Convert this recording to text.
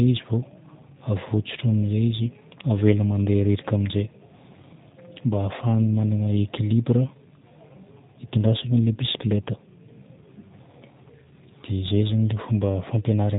izy vô avotsotro amin'izay izy, avela mandeha irery kamin'izay mba hahafahany magnana équilibre hitondrasany an'ilay bisikileta. Dia zay zagny ilay fomba fampianarana